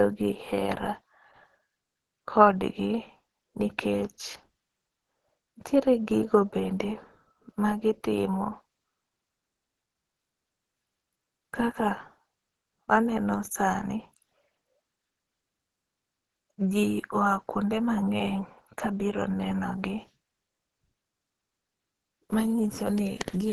gi hera kodgi. Nikech nitiere gigo bende ma gitimo, kaka waneno sani ji oa kuonde mangéng ka biro nenogi, manyiso ni gin